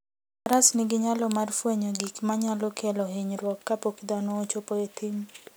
Faras nigi nyalo mar fwenyo gik manyalo kelo hinyruok kapok dhano ochopo e thim.